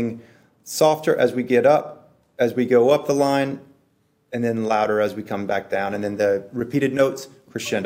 softer as we get up, as we go up the line, and then louder as we come back down. And then the repeated notes, crescendo.